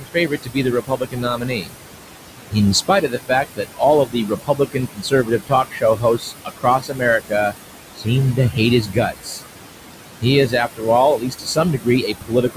favorite to be the Republican nominee. In spite of the fact that all of the Republican conservative talk show hosts across America seem to hate his guts, he is, after all, at least to some degree, a political